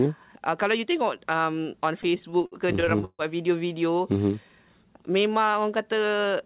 uh, uh, kalau you tengok um on Facebook ke orang mm-hmm. buat video-video hmm memang orang kata